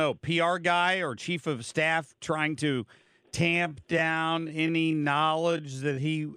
know, PR guy or chief of staff trying to tamp down any knowledge that he